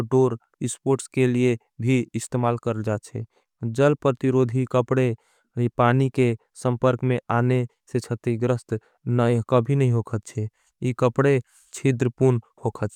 Outdoor sport के लिए भी इस्तेमाल कर। जा जाचे जल परतिरोधी कपड़े पानी के संपर्क में आने से। चत्री गरस्त कभी नहीं होगत है इस कपड़े छिद्र पुन होगत